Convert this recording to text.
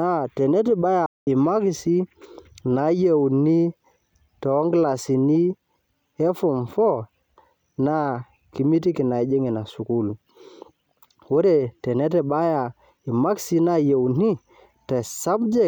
teneitu ibaya imakisi nayieuni too nkilasini e form four naa kimitiki aa ijing iina sukuul. Oore teneitu ibaya imakisi nayieuni te subject